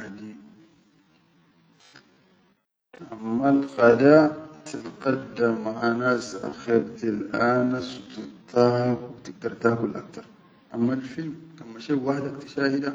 wahdi, ammal qada tilqadda maʼa nass akher tilʼaanasu tittahaku tigdar takul aktar, amma film kan mashet wahdak tishahid,